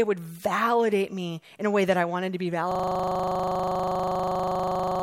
it would validate me in a way that I wanted to be validated,